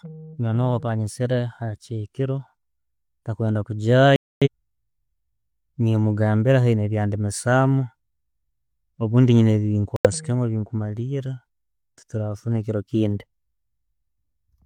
Munywani wange kuba ayesere habwokyekiro ntakwenda kugyayo, nemugambira haroho byandemesamu, obundi nina binkwasiremu byenkumalira turafuna ekiro kindi.